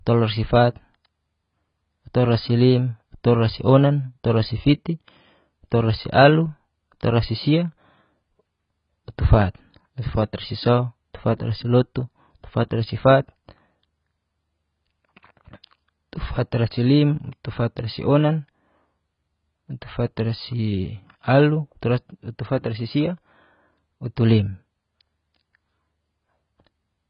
utolrosi fat, utolrosi lim, utolrosi onan, utolrosi fiti, utolrosi alu, utolrosi sia, utufat, utufatroti so, utufatroti lotu, utufatrosi fat, utufatrosi lim, utufatrosi onan, utufatrosi fiti. utufatrosi alu, utufatrosi sia, utulim.